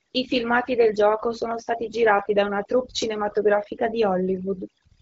I filmati del gioco sono stati girati da una troupe cinematografica di Hollywood.